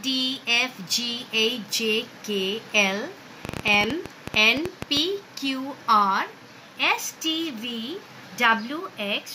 D F G A J K L M N P Q R S T V W X